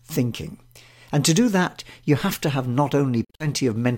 thinking. And to do that, you have to have not only plenty of mental